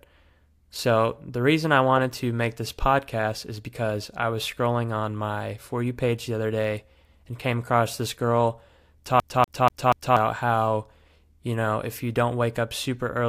So, the reason I wanted to make this podcast is because I was scrolling on my For You page the other day and came across this girl talking about how, you know, if you don't wake up super early